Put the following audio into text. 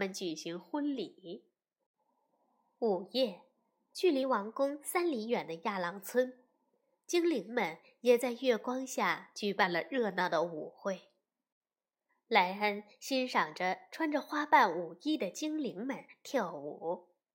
们举行婚礼。午夜，距离王宫三里远的亚朗村，精灵们也在月光下举办了热闹的舞会。莱恩欣赏着穿着花瓣舞衣的精灵们跳舞。